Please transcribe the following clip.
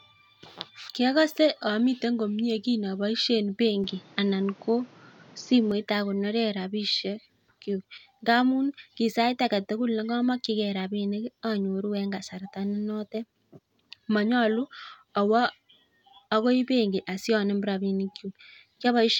Ki ogose amiten komie kin abosien benki anan ko simoit akonoren rabishekyuk, ngamun ki sait age tugul negomokige rabinik anyoru en kasarta ne notet, monyolu awo akoi bengi asianem rabinkyuk, kyoboishen